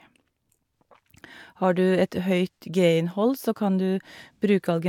Har du et høyt G-innhold, så kan du bruke